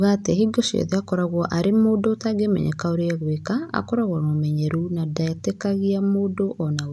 atĩ, hingo ciothe, akoragwo arĩ mũndũ ũtangĩmenyeka ũrĩa egwĩka, akoragwo na ũmenyeru na ndetĩkagia mũndũ o na